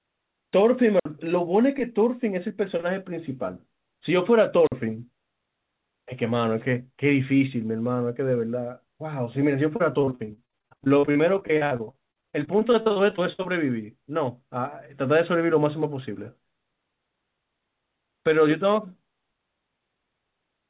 Thorfinn, mano, lo bueno es que Thorfinn es el personaje principal. Si yo fuera Thorfinn, es que, mano, es que, qué difícil, mi hermano, es que de verdad, wow, si mira, si yo fuera Thorfinn, lo primero que hago, el punto de todo esto es sobrevivir, no, ah, tratar de sobrevivir lo máximo posible. Pero yo tengo,